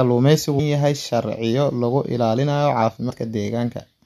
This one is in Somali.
Kalluumeysigu yahay sharciyo lagu ilaalinayo caafimaadka deegaanka.